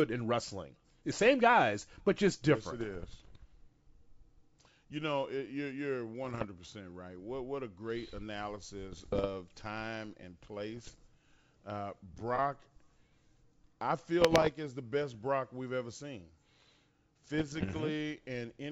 in wrestling. The same guys, but just different. Yes, it is. You know, it, you're you're 100 percent right. What what a great analysis of time and place. Uh, Brock, I feel like is the best Brock we've ever seen. Mm-hmm. physically mm-hmm. and